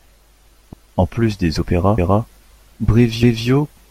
En plus des opéras, Brivio